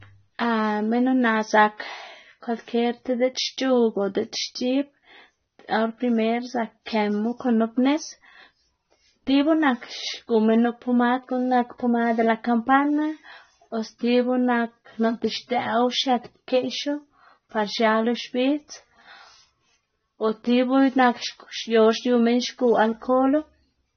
bueno na' zak kwalkier ti di't xc̲h̲ug o diꞌt xc̲h̲ib or primer zak këmu kon nup nis. Tibu nak xguma nup pomad guꞌn nak pomada de la kampana o stibu nak noꞌnda xdëꞌwu xiet pkeꞌxu par x̱alo mbidz o tibu nak yu or yu minn xgun alkolo.